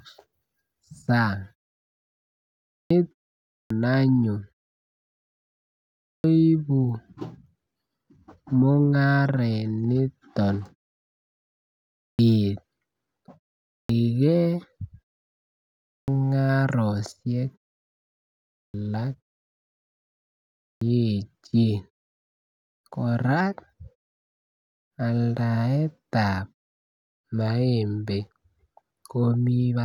sang niton anyun koibu mungaraniton koib koigee mungaroshek alak cheyechen. Koraa aldaetab maembe komii barak.